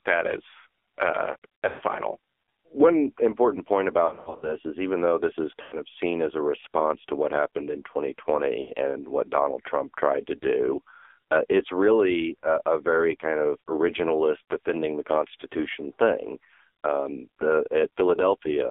that as uh, as final. One important point about all this is even though this is kind of seen as a response to what happened in 2020 and what Donald Trump tried to do, uh, it's really a, a, very kind of originalist defending the Constitution thing. Um, the, at Philadelphia,